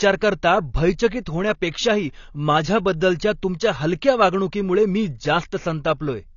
करता, भयचकित होण्यापेक्षाही माझ्याबद्दलच्या तुमच्या हलक्या वागणुकीमुळे मी जास्त संतापलोय.